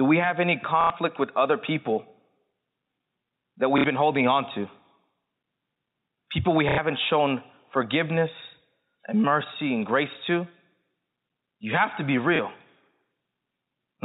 Do we have any conflict with other people that we've been holding on to? People we haven't shown forgiveness and mercy and grace to? You have to be real.